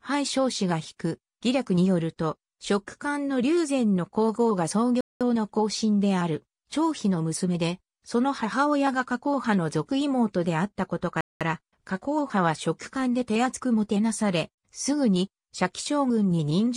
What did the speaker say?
敗少子が引く儀略によると、食官の龍禅の皇后が創業の後進である、張飛の娘で、その母親が加工派の族妹であったことから、加工派は食感で手厚くもてなされ、すぐに、シャキ将軍に任